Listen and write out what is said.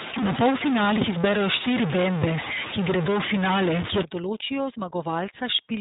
V polfinalih izberejo štiri bende, ki gredo v finale, kjer določijo zmagovalca Špil